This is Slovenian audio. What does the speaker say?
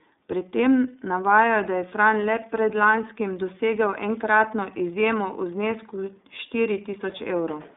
Pri tem navajajo, da je Fran le predlanskim dosegel enkratno izjemo v znesku štiri tisoč evrov.